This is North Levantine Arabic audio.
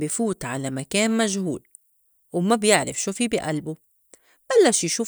بي فوت على مكان مجهول وما بيعرف شو في بي ألبو بلّش يشوف